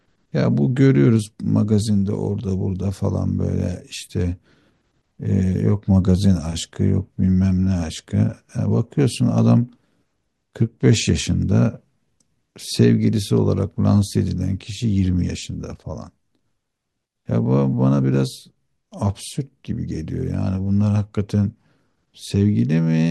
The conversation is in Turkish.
Ya bu görüyoruz magazinde orada burada falan böyle işte e, yok magazin aşkı yok bilmem ne aşkı. Ya bakıyorsun adam 45 yaşında sevgilisi olarak lanse edilen kişi 20 yaşında falan. Ya bu bana biraz absürt gibi geliyor. Yani bunlar hakikaten sevgili mi